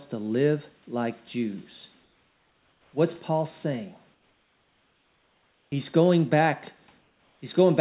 to live like Jews? What's Paul saying? He's going back, he's going